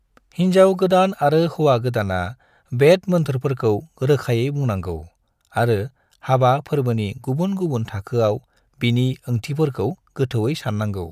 हिनजाव गोदान आरो हौवा गोदाना वैद मोन्थोरफोरखौ रोखायै बुंनांगौ आरो हाबा फोरबोनि गुबुन-गुबुन थाखोआव बिनि ओंथिफोरखौ गोथौयै साननांगौ।